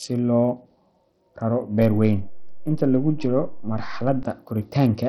si loogu raro beer weyn. Inta lagu jiro marxaladda koritaanka,